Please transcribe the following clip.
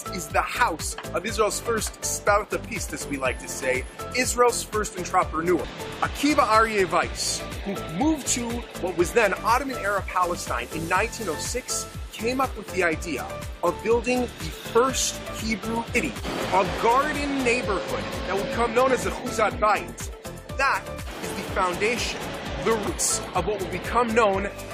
is the house of Israel's first startupist, as we like to say, Israel's first entrepreneur, Akiva Aryeh Weiss, who moved to what was then Ottoman-era Palestine in 1906, came up with the idea of building the first Hebrew city, a garden neighborhood that will become known as the Ahuzat Bayit. That is the foundation the roots of what will become known